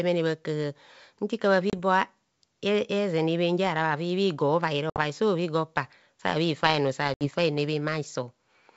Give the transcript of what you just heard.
bemene bhakaha ntika bhava ibo bha sure bhigor ovaire ovai so va igor opa sa bhefa henu ebhen bhahiso,